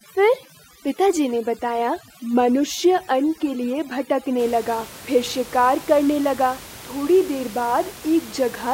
फिर पिताजी ने बताया मनुष्य अन्न के लिए भटकने लगा फिर शिकार करने लगा थोड़ी देर बाद एक जगह